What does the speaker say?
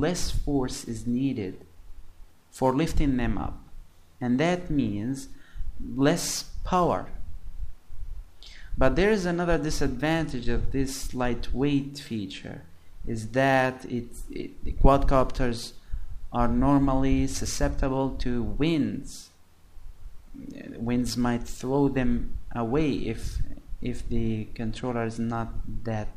less force is needed for lifting them up. And that means less power. But there is another disadvantage of this lightweight feature is that it, it the quadcopters are normally susceptible to winds. Winds might throw them away if if the controller is not that